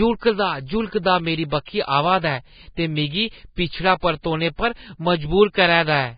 जुलकदा-जुलकदा मेरे बक्खी आवा दा ऐ ते मिगी पिछड़ा परतोने पर मजबूर करै दा ऐ